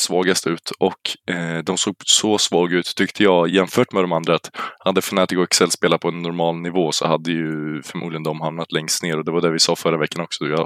svagast ut och eh, de såg så svaga ut tyckte jag jämfört med de andra att hade Fnatic och Excel spelat på en normal nivå så hade ju förmodligen de hamnat längst ner och det var det vi sa förra veckan också. Jag